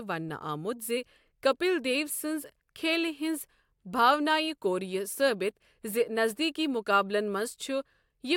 ونٛنہٕ آمت زِ کپِل دیو سنز کھیلہِ ہنزِ بھاونایہ کوٚر یہِ ثٲبِت زِ نزدیکی مُقابلن منز چھُ یہِ